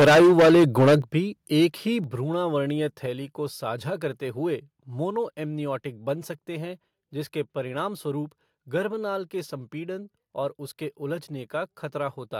जरायु वाले गुणक भी एक ही भ्रूणावरणीय थैली को साझा करते हुए, मोनोएम्नियोटिक बन सकते हैं, जिसके परिणामस्वरूप गर्भनाल के संपीड़न और उसके उलझने का खतरा होता